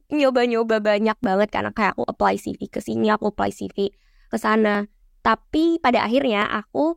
nyoba-nyoba banyak banget karena kayak aku apply CV ke sini aku apply CV ke sana tapi pada akhirnya aku